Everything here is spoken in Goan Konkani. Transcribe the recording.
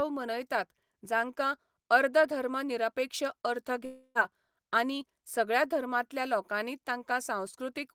मनयतात, जांकां अर्दधर्मनिरपेक्ष अर्थ घेतला आनी सगळ्या धर्मांतल्या लोकांनी तांकां सांस्कृतीक